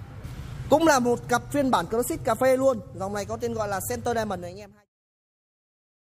cũng là một cặp phiên bản Classic cà phê luôn Dòng này có tên gọi là Center Diamond này anh em hai chiếc nhá Còn màu đen